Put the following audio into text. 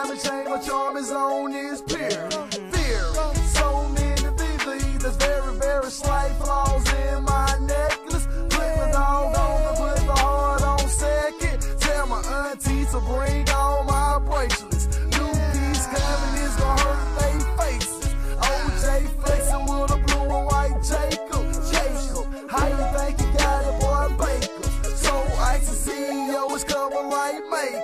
guaranteed to bring